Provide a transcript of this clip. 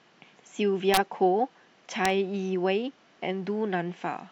Sylvia Kho Chai Yee Wei and Du Nanfa